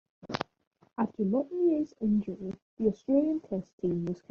After Lutge's injury, the Australian test team was